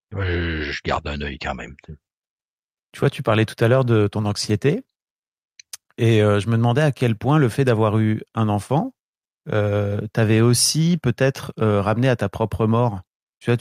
je garde un œil quand même. Tu vois, tu parlais tout à l'heure de ton anxiété, et euh, je me demandais à quel point le fait d'avoir eu un enfant euh, t'avait aussi peut-être euh, ramené à ta propre mort. Tu vois,